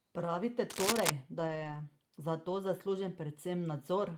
Pravite torej, da je za to zaslužen predvsem nadzor?